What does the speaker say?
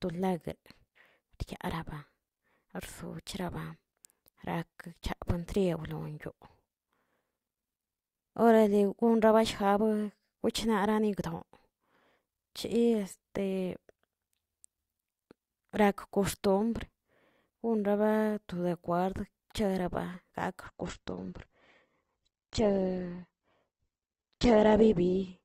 tolag'ə diaraba arso cheraba raknchedriawlioyoo, orale gonrabashjaw wichinara bigdo chi este rak koxtombr gonraba to kwart cheb oraba gak koxtumbr che- cherabibi